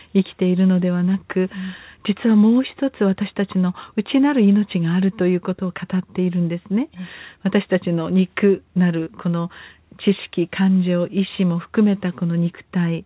生きているのではなく、実はもう一つ私たちの内なる命があるということを語っているんですね。私たちの肉なるこの知識感情意志も含めたこの肉体